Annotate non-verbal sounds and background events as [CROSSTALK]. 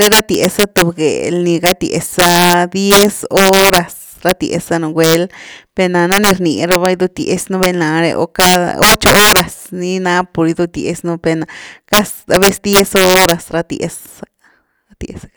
ratiazia th bgel, ni gatiaz sa diez horas ratiaza nu guel per ni nana rni raba gidutiaz nú vel na re ho cada ocho horas ni na pur gëtiaz nú velna, casi a vez diez horas ratie’za. [UNINTELLIGIBLE]